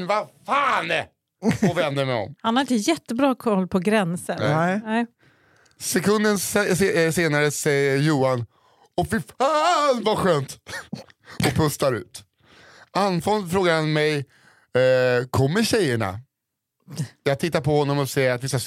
vad fan och vänder mig om. Han har inte jättebra koll på gränser. Nej. Nej. Sekunden eh, senare säger Johan Åh fy fan vad skönt! och pustar ut. Anfond frågar han mig, eh, kommer tjejerna? Jag tittar på honom och säger att vi ska